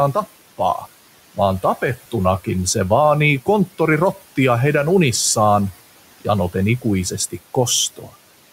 tappaa, vaan tapettunakin se vaanii konttorirottia heidän unissaan – janoten ikuisesti kostoa.